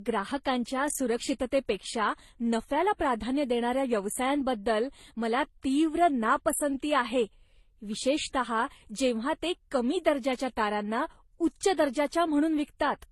ग्राहकांच्या सुरक्षिततेपेक्षा नफ्याला प्राधान्य देणाऱ्या व्यवसायांबद्दल मला तीव्र नापसंती आहे, विशेषतः जेव्हा ते कमी दर्जाच्या तारांना उच्च दर्जाच्या म्हणून विकतात.